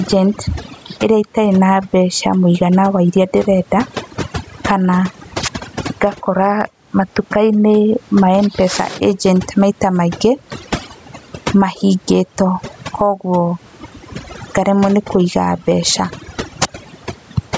agent ĩrĩa ĩtarĩ na mbeca mũigana wa iria ndĩrenda, kana ngakora matuka-inĩ ma M-pesa agent maita maingĩ mahingĩtwo. Koguo ngaremwo nĩ kũiga mbeca.